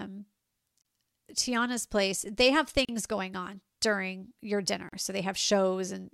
um, Tiana's place, they have things going on during your dinner. So they have shows and,